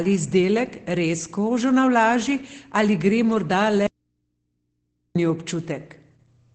ali izdelek res kožo navlaži ali gre morda le občutek?